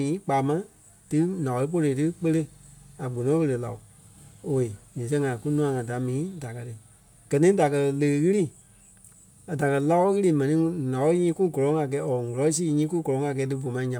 mii kpaa máŋ dí ǹao kpoto ti kpele a gbuloŋ ɣele láo. Owei mii sɛŋ ŋai kunûa ŋai da mii da ka ti. Gɛ ni da kɛ̀ ǹeɣii ɣili da kɛ́ láo ɣili mɛni ŋi láo nyii kú gɔlɔŋ a gɛɛ or wulɔ sii ŋi ku gɔlɔŋ a gɛɛ dí bu mai nya